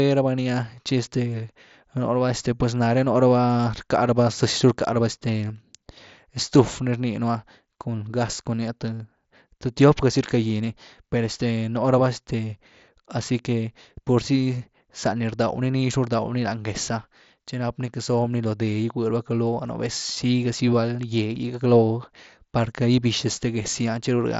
raba nii ah txi este núh raba este pues nare nuraba rcá raba. Zëzy ruu rcá raba este estuf ni rnii un’ah cun gas cun ni ha the ni th-tiop gazy rcagýni per este nú raba este ahora si que por sy, zá ni rdaw nii, nix ru rdaw ni lany géez ah txi nap´ni ueit zoob ni loo dee gy gwë’raba caloo, nú vez xii gazy bald gýee’gy caloo, par queit gybyx géez gy ah txi de ry’ah,